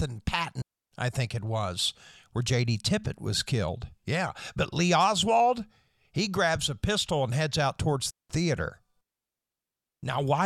and Patton, I think it was, where J.D. Tippit was killed. Yeah, but Lee Oswald, he grabs a pistol and heads out towards theater. Now, why